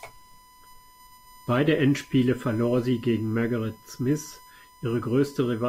Beide Endspiele verlor sie gegen Margaret Smith, ihre größte